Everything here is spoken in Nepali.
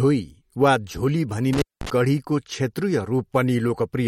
झोई वा झोली भनिने कढीको क्षेत्रीय रूप पनि लोकप्रिय